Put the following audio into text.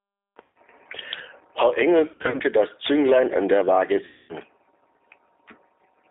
Herr Engel könnte das Zünglein an der Waage sein.